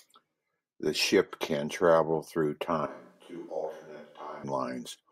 The ship can travel through time, to alternate timelines,